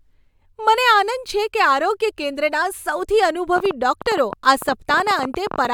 મને આનંદ છે કે આરોગ્ય કેન્દ્રના સૌથી અનુભવી ડોક્ટરો આ સપ્તાહના અંતે